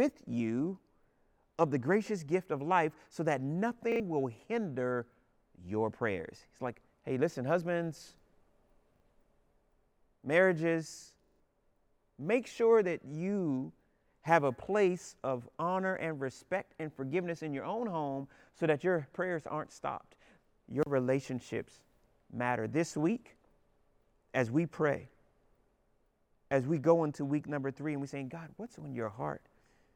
with you of the gracious gift of life, so that nothing will hinder your prayers. He's like, hey, listen, husbands, marriages, Make sure that you have a place of honor and respect and forgiveness in your own home so that your prayers aren't stopped. Your relationships matter. This week, as we pray, as we go into week number three and we're saying, God, what's on your heart?